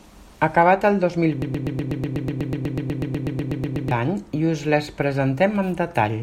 Acabat el dos mil l'any i us les presentem amb detall.